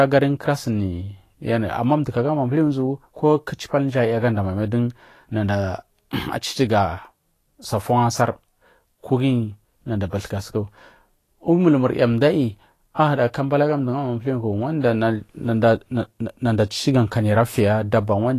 gari nada asini ama mjigu agari ko kuchipal mji ayi agadamai naga achuga forgu akwa sar kugi nada bathuka suku ku umulmurya ahura kambala aga ndur manpuhiu ku wanda nada chir ga kanda ara fu faya daba wanja